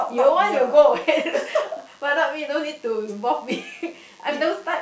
want you go ahead but not me no need to involve me I'm those